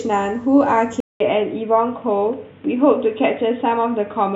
Krishnan Hoo Ah Kay and Evon Kow we hope to capture some of the common